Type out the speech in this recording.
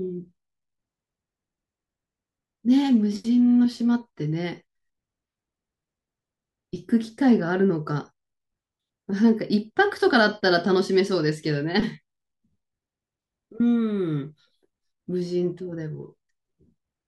ん。ねえ、無人の島ってね、行く機会があるのか。なんか一泊とかだったら楽しめそうですけどね。うん。無人島でも。